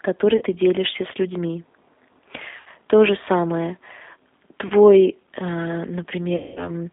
которой ты делишься с людьми. То же самое, твой, а, например, эм,